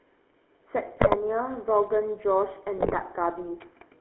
Saag Paneer Rogan Josh and Dak Galbi